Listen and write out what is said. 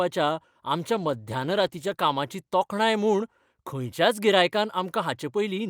दवरपाच्या आमच्या मध्यानरातीच्या कामाची तोखणाय म्हूण खंयच्याच गिरायकान आमकां हाचेपयलीं